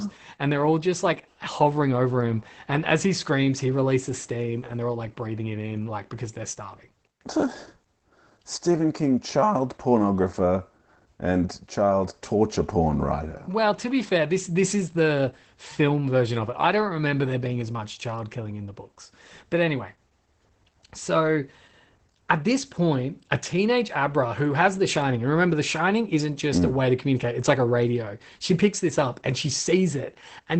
Oh. And they're all just like hovering over him. And as he screams, he releases steam and they're all like breathing it in, like because they're starving. Stephen King, child pornographer and child torture porn writer. Well, to be fair, this this is the film version of it. I don't remember there being as much child killing in the books. But anyway, so at this point, a teenage Abra who has The Shining, and remember, The Shining isn't just mm. a way to communicate, it's like a radio. She picks this up and she sees it. And